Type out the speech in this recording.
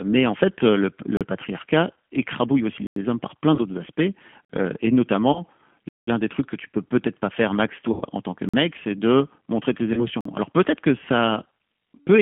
mais en fait, le, patriarcat écrabouille aussi les hommes par plein d'autres aspects et notamment l'un des trucs que tu peux peut-être pas faire Max toi en tant que mec, c'est de montrer tes émotions. Alors peut-être que ça peut